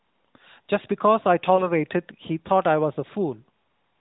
just because I tolerated he thought I was a fool